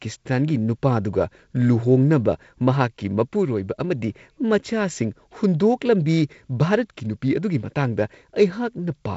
ꯄꯀꯤꯁꯇꯥꯟꯒꯤ ꯅꯨꯄꯥꯗꯨꯒ ꯂꯨꯍꯣꯡꯅꯕ ꯃꯍꯥꯛꯀꯤ ꯃꯄꯨꯔꯣꯏꯕ ꯑꯃꯗꯤ ꯃꯆꯥꯁꯤꯡ ꯍꯨꯟꯗꯣꯛꯂꯝꯕꯤ ꯚꯥꯔꯠꯀꯤ ꯅꯨꯄꯤ ꯑꯗꯨꯒꯤ ꯃꯇꯥꯡꯗ ꯑꯩꯍꯥꯛꯅ ꯄꯥꯕ